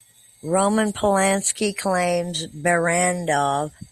Roman Polanski claims Barrandov